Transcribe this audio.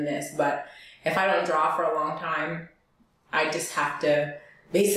this but if i don't draw for a long time i just have to basically